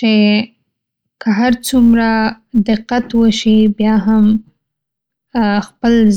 چې که هر څومره دقت وشي بیا خپل